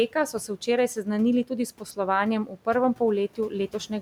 Peka so se včeraj seznanili tudi s poslovanjem v prvem polletju letošnjega